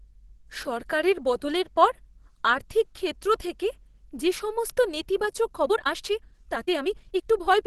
সরকারের বদলের পর আর্থিক ক্ষেত্র থেকে যে সমস্ত নেতিবাচক খবর আসছে, তাতে আমি একটু ভয়